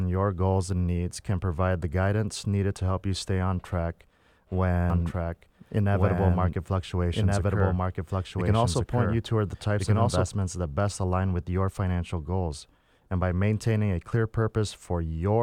your goals and needs, can provide the guidance needed to help you stay on track when inevitable market fluctuations occur. It can also point you toward the types of investments that best align with your financial goals. And by maintaining a clear purpose for your